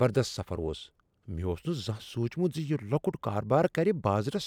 زبردست سفر اوس! مےٚ اوس نہٕ زانہہ سوچمت ز یہ لۄکٗٹ کاربار کرِ بازرس